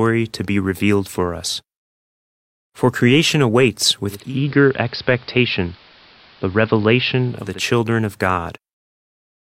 to be revealed for us. For creation awaits with eager expectation the revelation of the children of God.